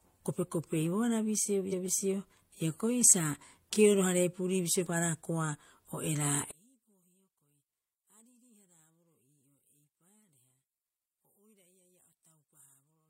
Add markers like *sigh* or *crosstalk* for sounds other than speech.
kopekopeibohara bisio *hesitation* bisio hioko'i sa kero- hararepurii bisio parakoa o eraa'eiiboo hioko'i. A riirii- haraboroo ii'oo eipaareha o oira ii'aa ia o taupa- haaboroo